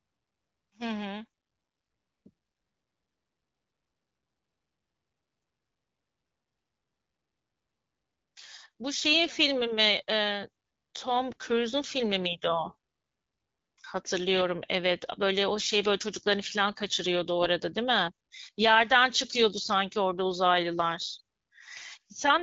Hı hı. Bu şeyin filmi mi? e, Tom Cruise'un filmi miydi o? Hatırlıyorum evet. Böyle o şey böyle çocuklarını falan kaçırıyordu o arada değil mi? Yerden çıkıyordu sanki orada uzaylılar. Sen